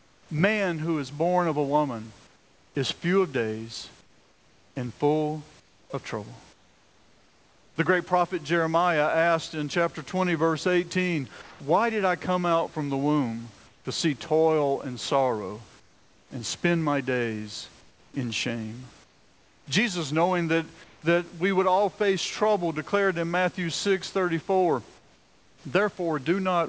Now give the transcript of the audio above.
"Man who is born of a woman is few of days and full of trouble." The great prophet Jeremiah asked in chapter 20 verse 18, "Why did I come out from the womb? to see toil and sorrow and spend my days in shame. Jesus, knowing that, that we would all face trouble, declared in Matthew 6 34, Therefore, do not